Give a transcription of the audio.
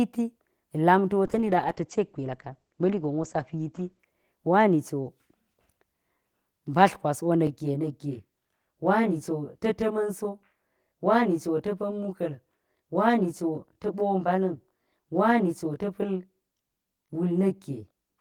hwiti lamti wu taniɗa tani da ata cek gwulka ma̱ligon wosa hwiti, wani ciwo mbatl garaswo ni ge, nak ge wanici wota̱ta̱ma̱nso wani ciwota̱ pa̱n mukal wani ciwo ta̱ bombala̱ni wani ciwo ta̱ pa̱l wal nigge gwede